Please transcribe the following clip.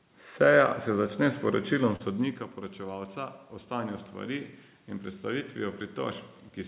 Seja se začne s poročilom sodnika poročevalca o stanju stvari in predstavitvijo pritožb, ki